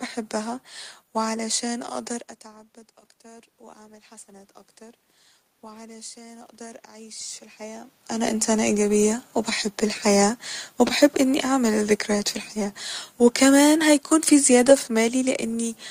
بحبها ، وعلشان اقدر أتعبد أكتر واعمل حسنات أكتر وعلشان اقدر أعيش في الحياة ، انا انسانة ايجابية وبحب الحياة وبحب اني اعمل الذكريات ف الحياة وكمان هيكون في زيادة ف مالي لإني